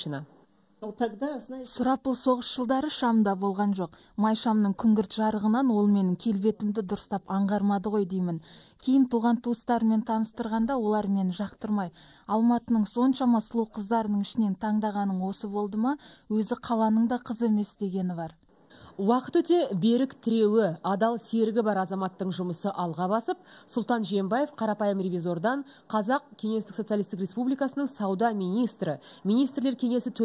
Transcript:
тогда, знаешь... Сұрапыл соғыс жылдары Шамда болған жоқ. Май Шамның күңгірт жарығынан ол менің келбетімді дұрыстап аңғармады ғой деймін. Кейін туған туыстарымен таныстырғанда олар мені жақтырмай. Алматының соншама сұлу қыздарының ішінен таңдағаның осы болды ма, өзі қаланың да қызы емес дегені бар уақыт өте берік тіреуі адал сергі бар азаматтың жұмысы алға басып Султан Жембаев қарапайым ревизордан қазақ кеңестік социалистік республикасының сауда министрі министрлер кеңесі